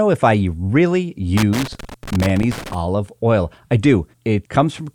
if I really use Manny's olive oil. I do. It comes from